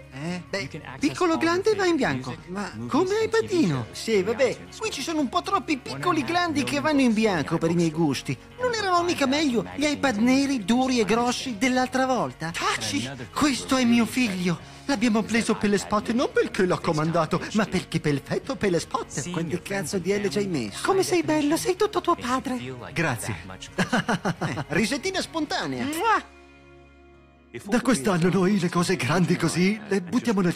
eh? Beh, piccolo glande va in bianco, ma come hai patino? Sì, vabbè, qui ci sono un po' troppi piccoli glandi che vanno in bianco per i miei gusti. Non eravamo mica meglio gli iPad neri, duri e grossi dell'altra volta? Taci! Questo è mio figlio! L'abbiamo preso per le spot non perché l'ho comandato, ma perché perfetto per le spot. Quindi che cazzo di L ci hai messo? Come sei bello, sei tutto tuo padre. Grazie. Eh, risettina spontanea. Mua! Da quest'anno noi le cose grandi così eh, le eh, buttiamo nel